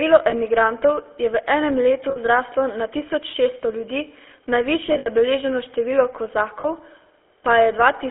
emigrantov je v enem letu zraslo na tisoč šesto ljudi, najvišje zabeleženo število kozakov pa je dva